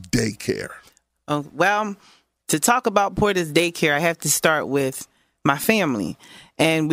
Daycare. Uh, well, to talk about Porter's Daycare, I have to start with my family. And